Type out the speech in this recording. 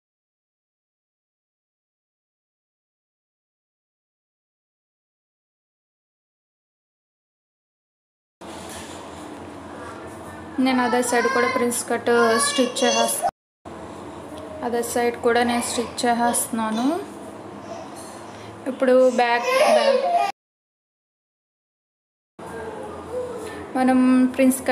నేను other side కూడా prince cut stitch చేస్తాను అదర్ సైడ్ కూడా నేను స్టిచ్ చేసేస్తున్నాను ఇప్పుడు బ్యాక్ మనం ప్రిన్స్